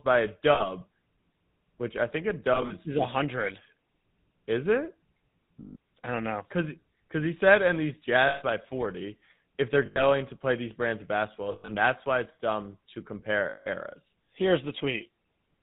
by a dub, which I think a dub is, is 100. Is it? I don't know. Cause because he said and these jazz by 40 if they're going to play these brands of basketballs, and that's why it's dumb to compare eras. Here's the tweet.